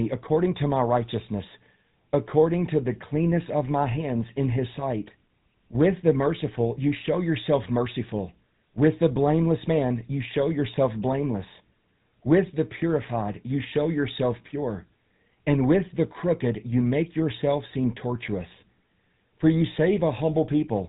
me according to my righteousness, according to the cleanness of my hands in his sight. With the merciful, you show yourself merciful. With the blameless man, you show yourself blameless. With the purified, you show yourself pure. And with the crooked, you make yourself seem tortuous. For you save a humble people,